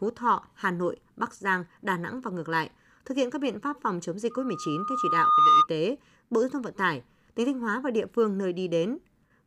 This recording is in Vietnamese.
Phú Thọ, Hà Nội, Bắc Giang, Đà Nẵng và ngược lại thực hiện các biện pháp phòng chống dịch COVID-19 theo chỉ đạo của Bộ Y tế, Bộ Giao thông Vận tải, tỉnh Thanh Hóa và địa phương nơi đi đến.